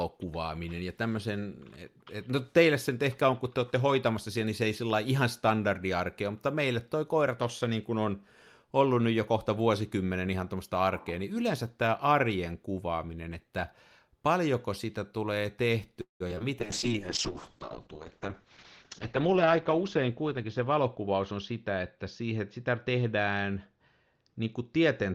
valokuvaaminen ja tämmöisen, et, no teille sen ehkä on, kun te olette hoitamassa siellä, niin se ei sillä ihan standardiarkea, mutta meille toi koira tuossa niin kun on ollut nyt jo kohta vuosikymmenen ihan tuommoista arkea, niin yleensä tämä arjen kuvaaminen, että paljonko sitä tulee tehtyä ja miten siihen suhtautuu, että – että mulle aika usein kuitenkin se valokuvaus on sitä, että siihen, sitä tehdään niin kuin tieten